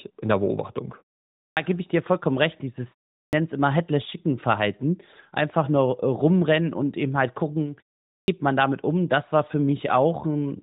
in der Beobachtung. Ja, da gebe ich dir vollkommen recht, dieses, ich nenne es immer headless schicken Verhalten. Einfach nur rumrennen und eben halt gucken, wie geht man damit um. Das war für mich auch ein,